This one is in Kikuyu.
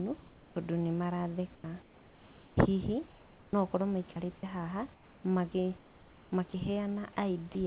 tondũ nĩ maratheka. Na hihi no gũkorwo maikarĩte haha makĩheana idea